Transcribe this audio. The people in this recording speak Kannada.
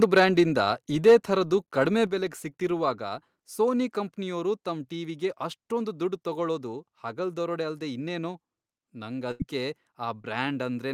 ಬ್ರಾಂಡಿಂದ ಇದೇ ಥರದ್ದು ಕಡ್ಮೆ ಬೆಲೆಗ್ ಸಿಗ್ತಿರುವಾಗ ಸೋನಿ ಕಂಪ್ನಿಯೋರು ತಮ್ ಟಿ.ವಿ.ಗೆ ಅಷ್ಟೊಂದ್ ದುಡ್ಡ್ ತಗೊಳೋದು ಹಗಲ್ ದರೋಡೆ ಅಲ್ದೇ ಇನ್ನೇನು, ನಂಗ್ ಅದ್ಕೆ ಆ ಬ್ರಾಂಡಂದ್ರೇನೇ